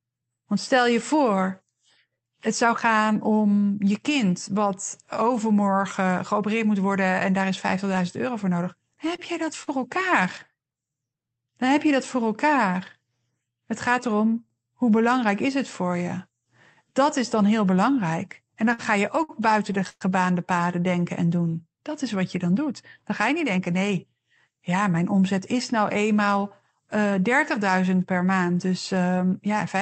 Want stel je voor, het zou gaan om je kind, wat overmorgen geopereerd moet worden en daar is 50.000 euro voor nodig. Dan heb jij dat voor elkaar. Dan heb je dat voor elkaar. Het gaat erom, hoe belangrijk is het voor je? Dat is dan heel belangrijk. En dan ga je ook buiten de gebaande paden denken en doen. Dat is wat je dan doet. Dan ga je niet denken, nee, ja, mijn omzet is nou eenmaal uh, eh, 30.000 per maand. Dus ehm, ja,